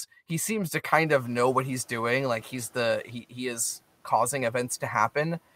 he seems to kind of know what he's doing. Like he's the he, he is causing events to happen.